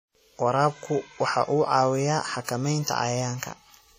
Waraabku waxa uu caawiyaa xakamaynta cayayaanka.